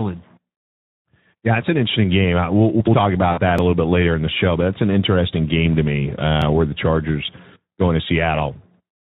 in. Yeah, it's an interesting game. We'll, we'll, talk about that a little bit later in the show, but that's an interesting game to me uh, where the Chargers going to Seattle